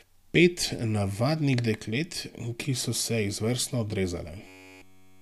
Pet navadnih deklet, ki so se izvrstno odrezale.